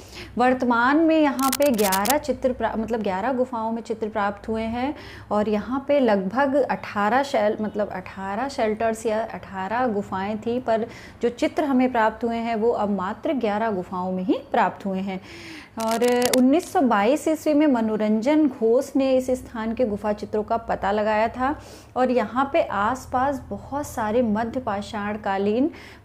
वर्तमान में यहाँ पे 11 चित्र मतलब 11 गुफाओं में चित्र प्राप्त हुए हैं और यहाँ पे लगभग 18 शेल मतलब 18 शेल्टर्स या 18 गुफाएं थी पर जो चित्र हमें प्राप्त हुए हैं वो अब मात्र 11 गुफाओं में ही प्राप्त हुए हैं और 1922 ईस्वी में मनोरंजन घोष ने इस स्थान के गुफा चित्रों का पता लगाया था और यहाँ पे आसपास बहुत सारे मध्य पाषाणकालीन